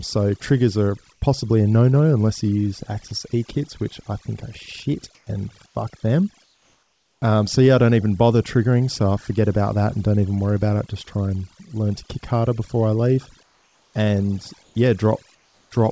So triggers are possibly a no no unless you use Axis E kits, which I think are shit and fuck them. Um, so yeah, I don't even bother triggering, so I forget about that and don't even worry about it. Just try and learn to kick harder before I leave, and yeah, drop drop